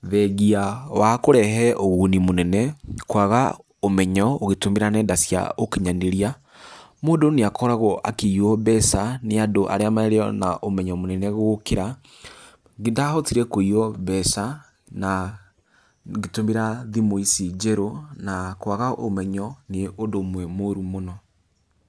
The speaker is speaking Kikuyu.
Thengi ya wa kũrehe ũguni munene, kwaga ũmenyo ũgitũmira nyenda cia ukinyaniria, mũndũ ni akoragwo akiinywo mbeca ni andũ aria mari na ũmenyo mũnene gũgũkira. Nĩndahotire kũinywo mbeca, na ngĩtũmira thimũ ici njerũ na kwaga ũmenyo ni ũndũ ũmwe mũrũ mũno.